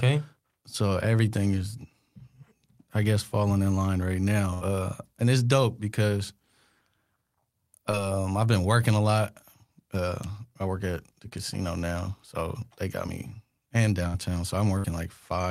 Okay, so everything is, I guess, falling in line right now, uh, and it's dope because um, I've been working a lot. Uh, I work at the casino now, so they got me and downtown. So I'm working like five